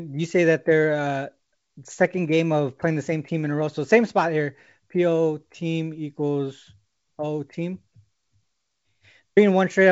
you, say that they're uh, second game of playing the same team in a row. So same spot here. PO team equals O team. Three and one straight